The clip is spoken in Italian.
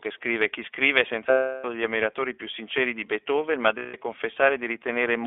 che scrive chi scrive è senz'altro degli ammiratori più sinceri di Beethoven, ma deve confessare di ritenere